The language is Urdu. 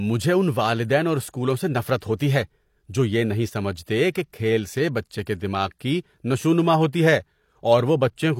مجھے ان والدین اور اسکولوں سے نفرت ہوتی ہے جو یہ نہیں سمجھتے کہ کھیل سے بچے کے دماغ کی نشوونما ہوتی ہے اور وہ بچوں